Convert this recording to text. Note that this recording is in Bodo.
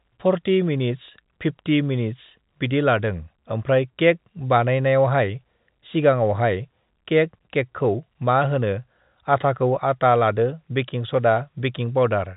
uhh forty minutes (forty minutes) fifty minutes (fifty minutes) बिदि लादों ओमफ्राय केक (cake) बानायनायावहाय सिगांआवहाय केक (cake) केकखौ मा होनो आठाखौ आता लादो बेकिं (baking) सदा बेकिं पावदार (baking powder)